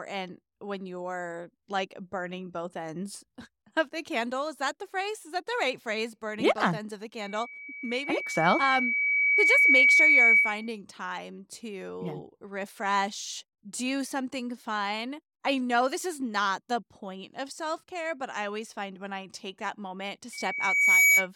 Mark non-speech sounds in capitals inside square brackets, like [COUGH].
important when you're like burning both ends [LAUGHS] of the candle. Is that the phrase? Is that the right phrase? Burning yeah. both ends of the candle. Maybe. I think so. Um, to just make sure you're finding time to yeah. refresh, do something fun. I know this is not the point of self care, but I always find when I take that moment to step outside of